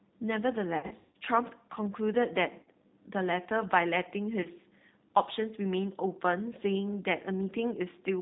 nevertheless Trump concluded that the letter by letting his options remain open saying that a meeting is still